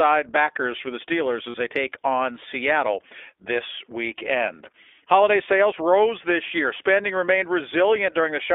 backers for the Steelers as they take on Seattle this weekend. Holiday sales rose this year. Spending remained resilient during the